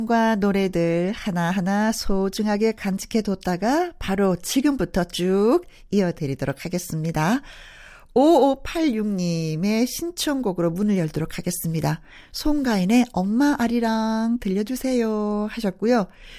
사연과 노래들 하나하나 소중하게 간직해 뒀다가 바로 지금부터 쭉 이어드리도록 하겠습니다. 5586님의 신청곡으로 문을 열도록 하겠습니다. 송가인의 엄마 아리랑 들려주세요 하셨고요.